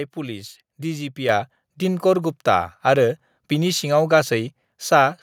police डिजिपिआ दिनकर गुप्ता आरो बिनि सिङाव गासै